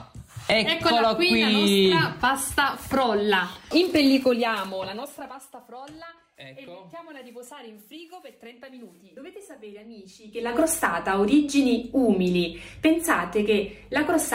Eccolo Eccola qui, qui, la nostra pasta frolla. Impellicoliamo la nostra pasta frolla ecco. e mettiamola a riposare in frigo per 30 minuti. Dovete sapere amici che la crostata ha origini umili. Pensate che la crostata